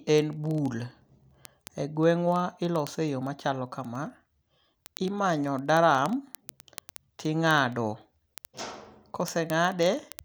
en bul. Egweng'wa ilose eyo machalo kama. Imanyo daram ting'ado. Koseng'ade,